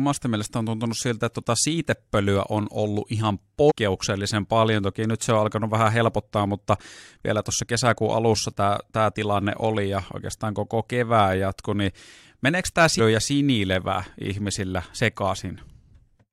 omasta mielestä on tuntunut siltä, että tuota siitepölyä on ollut ihan poikkeuksellisen paljon. Toki nyt se on alkanut vähän helpottaa, mutta vielä tuossa kesäkuun alussa tämä tilanne oli ja oikeastaan koko kevää jatku, niin meneekö tämä siitepöly ja sinilevä ihmisillä sekaisin?